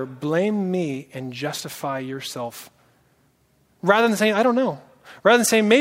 blame me and justify yourself rather than saying, I don't know. Rather than saying,